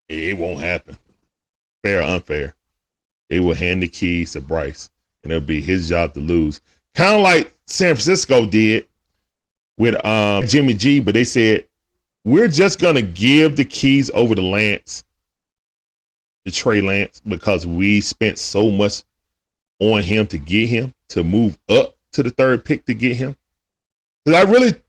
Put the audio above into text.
It won't happen fair or unfair, they will hand the keys to Bryce, and it'll be his job to lose. Kind of like San Francisco did with um, Jimmy G, but they said we're just gonna give the keys over to Lance, to Trey Lance, because we spent so much on him to get him to move up to the third pick to get him. Because I really